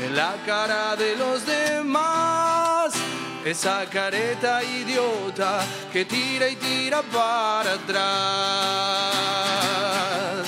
en la cara de los demás. Esa careta idiota que tira y tira para atrás.